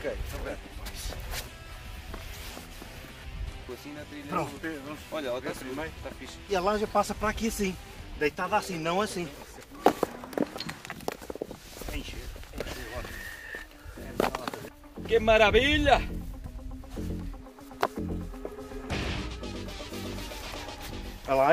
Ok, está bem. Assim na trilha. Pronto, do... Olha, ela está segura, está fixe. E a lanja passa para aqui assim, deitada assim, não assim. Encher, encher, ótimo. Que maravilha! A laje